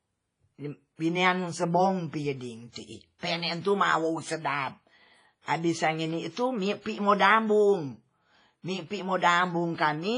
pineang sebong piding ti'i penetu mawow sedap abis sangenitu mipi modabum mi'pi modabung kami